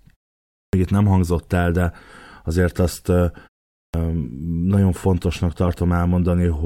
még itt nem hangzott el, de azért azt nagyon fontosnak tartom elmondani,